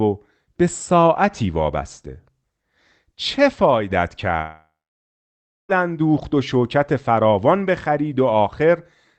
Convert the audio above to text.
و به ساعتی وابسته چه فایدت کرد اندوخت و شوکت فراوان بخرید و آخر